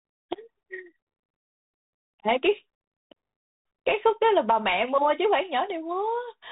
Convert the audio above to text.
Ê, cái cái khúc đó là bà mẹ mua chứ không phải nhỏ này mua